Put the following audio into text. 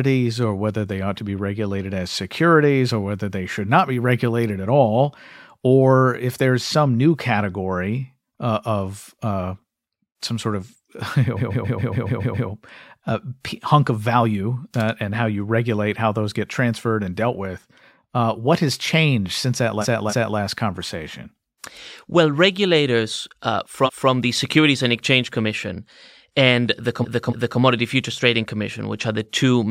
or whether they ought to be regulated as securities, or whether they should not be regulated at all, or if there's some new category uh, of uh, some sort of you know, hunk of value uh, and how you regulate how those get transferred and dealt with, uh, what has changed since that last conversation? Well, regulators uh, from the Securities and Exchange Commission and the Commodity Futures Trading Commission, which are the two